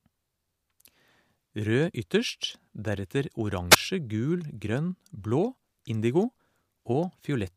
Rød ytterst, deretter oransje, gul, grønn, blå, indigo og fiolett